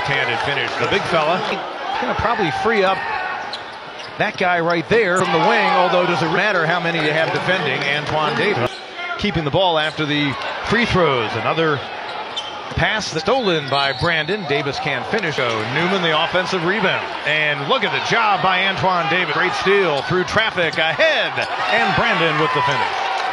left-handed finish. The big fella. He's going to probably free up that guy right there from the wing, although does it matter how many you have defending? Antoine Davis keeping the ball after the free throws. Another pass stolen by Brandon. Davis can't finish. So Newman, the offensive rebound. And look at the job by Antoine Davis. Great steal through traffic ahead. And Brandon with the finish.